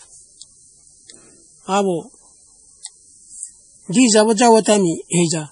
awo gi jawo jawo tami eija